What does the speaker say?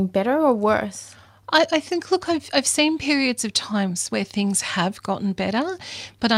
better or worse? I, I, think, look, I've, I've seen periods of times where things have gotten better, but